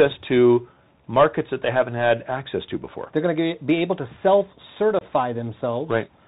to markets that they haven't had access to before. They're going to be able to self-certify themselves right.